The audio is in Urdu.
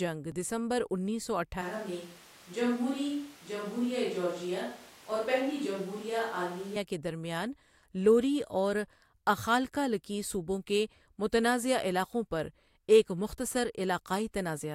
جنگ دسمبر انیس سو اٹھارہ میں جمہوری جمہوریہ جارجیا اور پہلی جمہوریہ آرمینیا کے درمیان لوری اور اخالکالکی صوبوں کے متنازعہ علاقوں پر ایک مختصر علاقائی تنازعہ